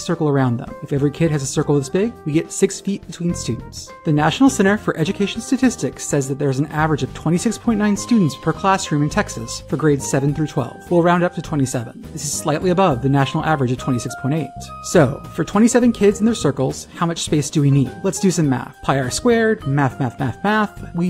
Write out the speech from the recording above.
circle around them. If every kid has a circle this big, we get six feet between students. The National Center for Education Statistics says that there's an average of 26.9 students per classroom in Texas for grades 7 through 12. We'll round up to 27. This is slightly above the national average of 26.8. So, for 27 kids in their circles, how much space do we need? Let's do some math. Pi r squared, math, math, math, math. We